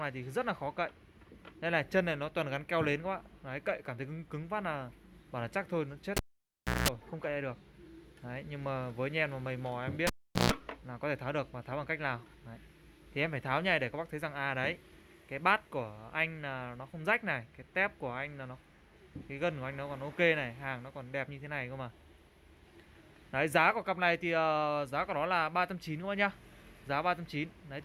này thì rất là khó cậy. Đây là chân này nó toàn gắn keo lến các bác Đấy cậy cảm thấy cứng cứng phát là bảo là chắc thôi nó chết rồi, không cậy được. Đấy, nhưng mà với nhen mà mày mò em biết là có thể tháo được mà tháo bằng cách nào đấy. thì em phải tháo nhai để các bác thấy rằng à đấy cái bát của anh là nó không rách này cái tép của anh là nó cái gân của anh nó còn ok này hàng nó còn đẹp như thế này cơ mà đấy giá của cặp này thì uh, giá của nó là 390 các bác nhá giá ba trăm chín. đấy